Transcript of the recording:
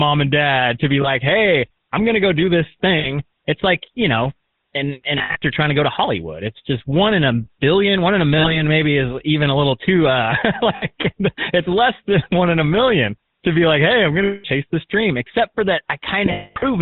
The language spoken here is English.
mom and dad to be like, hey, I'm going to go do this thing. It's like, you know, an, an actor trying to go to Hollywood. It's just one in a billion, one in a million, maybe is even a little too, uh, like, it's less than one in a million to be like, hey, I'm going chase this dream. Except for that, I kind of had proven